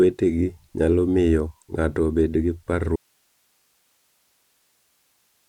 jowetegi nyalo miyo ng'ato obed gi parruok